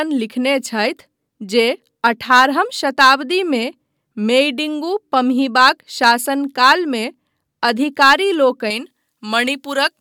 लिखने छथि जे अठारहम शताब्दीमे मेइडिन्गु पम्हीबाक शासनकालमे अधिकारीलोकनि मणिपुरक